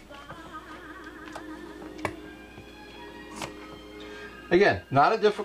Again, not a difficult